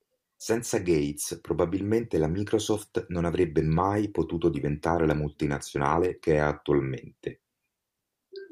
Senza Gates probabilmente la Microsoft non avrebbe mai potuto diventare la multinazionale che è attualmente.